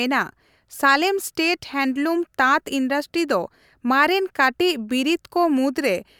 ᱢᱮᱱᱟᱜ ᱥᱟᱞᱮᱢ state handloom ᱛᱟᱸᱛ industry ᱫᱚ ᱢᱟᱨᱮᱱ ᱠᱟᱹᱴᱤᱡ ᱵᱤᱨᱤᱛ ᱠᱚ ᱢᱩᱫᱽᱨᱮ